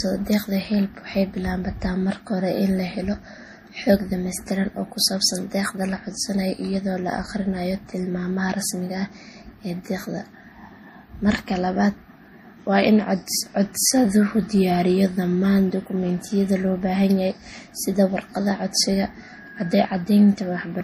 degta help waxay biawata marka hore in lahelo hoog damestiraan oo kusabsan degta lacodsanayo iyado aarkayo malmaha rasmi ah